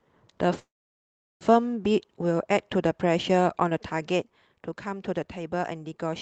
the firm bid will add to the pressure on the target to come to the table and negotiate a deal